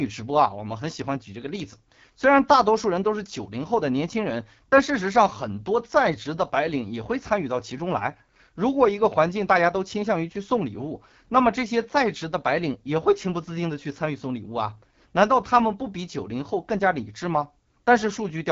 直播啊，我们很喜欢举这个例子。虽然大多数人都是九零后的年轻人，但事实上很多在职的白领也会参与到其中来。如果一个环境大家都倾向于去送礼物，那么这些在职的白领也会情不自禁的去参与送礼物啊。难道他们不比九零后更加理智吗？但是数据调